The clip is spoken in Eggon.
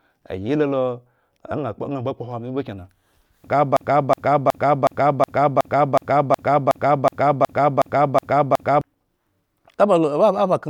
ayi lolo a ŋha-aŋha gba kpo hwo ami mbo kena, nga ba nga ba ka